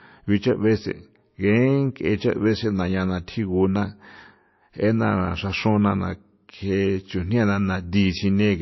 icha be ke vece naa yaa na tji ko na jee na xra xruin chunda na jee chujni'a na dixini